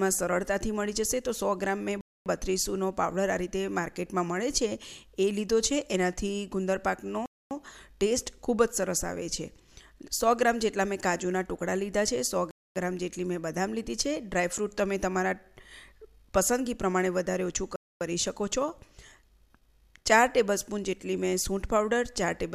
સરળતાથી મળી જશે તો સો ગ્રામ મેં બત્રીસોનો પાવડર આ રીતે માર્કેટમાં મળે છે એ લીધો છે એનાથી ગુંદર પાકનો ટેસ્ટ ખૂબ જ સરસ આવે છે સો ગ્રામ જેટલા મેં કાજુના ટુકડા લીધા છે સો ગ્રામ જેટલી મેં બદામ લીધી છે ડ્રાયફ્રૂટ તમે તમારા પસંદગી પ્રમાણે વધારે ઓછું કરી શકો છો ચાર ટેબલ જેટલી મેં સૂંઠ પાવડર ચાર